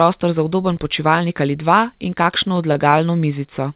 prostor za udoben počivalnik ali dva in kakšno odlagalno mizico.